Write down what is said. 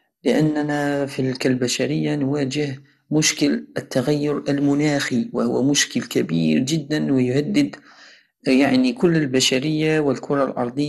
لاننا في- كالبشرية نواجه مشكل التغير المناغي وهو مشكل كبير جدا ويهدد يعني كل البشرية والكرة الارضية